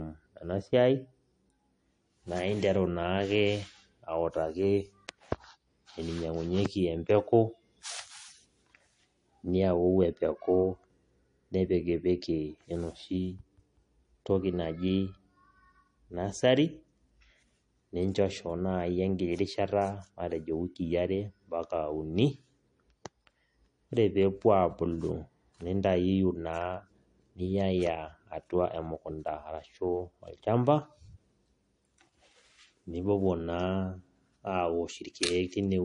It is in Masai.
enasiai, naa interu naake autaki eninyang'unyeki empeku, niyau empeku nipikipiki enoshi toki naji nasari, ninchosho nai enkiti rishata matejo wikii are mpaka uni, ore pepuo abulu, nintayuyu naa niyaya atua emukunda arashu olchamba, nipuopuo naa awosh irkeek